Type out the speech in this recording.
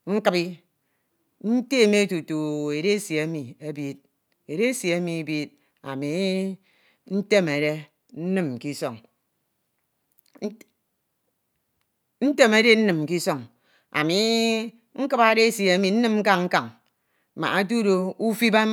nkabi nteme tutu edesi emi ibid, edesi ibid ami ntemede nnun ke isoñ, ntemede e nnim ke isoñ, ami nkupbade esi emi nnim nkan nkan,